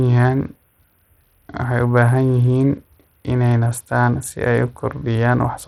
u baahan yihiin inay nastaan ??si ay u kordhiyaan wax